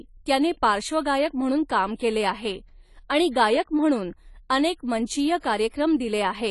त्याने पार्श्वगायक म्हणून काम केले आहे आणि गायक म्हणून अनेक मंचीय कार्यक्रम दिले आहेत.